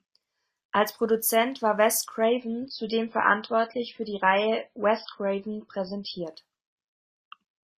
Als Produzent war Wes Craven zudem verantwortlich für die Reihe "Wes Craven präsentiert".